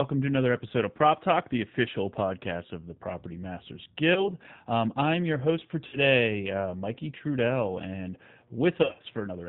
welcome to another episode of Prop Talk, the official podcast of the Property Masters Guild. Um, I'm your host for today, uh, Mikey Trudel, and with us for another